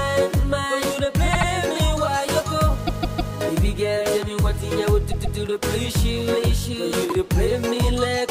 mine, mine. For you to pay me while you go. Baby girl, tell me what the I would do to please you, please you. For you to play me like